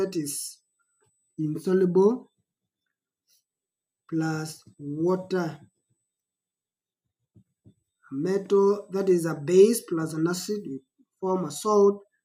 is insoluble plus water a metal that is a base plus an acid form a salt